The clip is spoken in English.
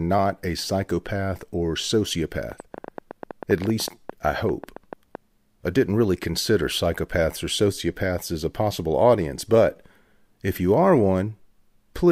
not a psychopath or sociopath. At least, I hope. I didn't really consider psychopaths or sociopaths as a possible audience, but if you are one,